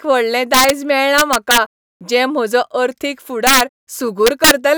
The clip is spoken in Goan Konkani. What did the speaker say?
व्हडलें दायज मेळ्ळां म्हाका जें म्हजो अर्थीक फुडार सुगूर करतलें.